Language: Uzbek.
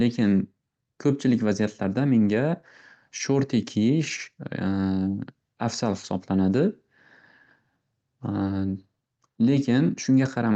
Lekin ko'pchilik vaziyatlarda menga shorti kiyish afzal hisoblanadi. Lekin shunga